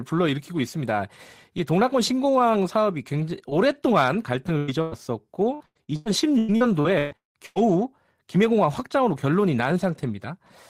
불러일으키고 있습니다. 이 동락권 신공항 사업이 굉장히 오랫동안 갈등을 빚어왔었고 2016년도에 겨우 김해공항 확장으로 결론이 난 상태입니다.